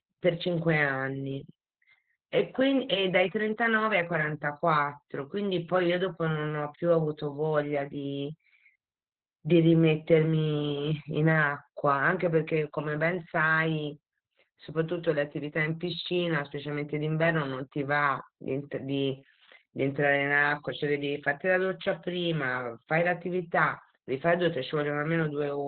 per cinque anni. E, quindi, e dai 39 ai 44, quindi poi io dopo non ho più avuto voglia di, di rimettermi in acqua, anche perché come ben sai, soprattutto le attività in piscina, specialmente d'inverno, non ti va di, ent- di- di entrare in acqua, cioè devi farti la doccia prima, fai l'attività, rifai la doccia, ci vogliono almeno due